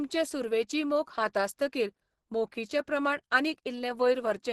तुमचें सुरवेची मोख हातासतकीर, मोखीचें प्रमाण आनीक इल्लें वयर व्हरचें.